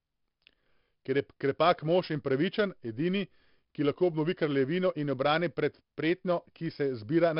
Ker je krepak mož in pravičen, edini, ki lahko obnovi kraljevino in jo obrani pred pretnjo, ki se zbira